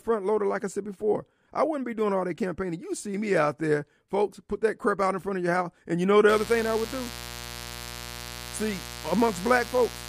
front loader, like I said before. I wouldn't be doing all that campaigning. You see me out there, folks, put that crap out in front of your house. And you know the other thing I would do? See, amongst black folks,